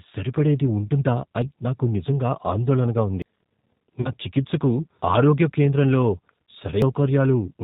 సరిపడేది ఉంటుందా నాకు నిజంగా ఆందోళనగా ఉంది. చికిత్సకు ఆరోగ్య కేంద్రంలో సరైన సౌకర్యాలు